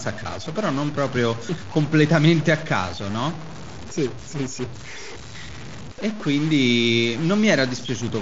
a caso, però non proprio completamente a caso, no? Sì, sì, sì. E quindi non mi era dispiaciuto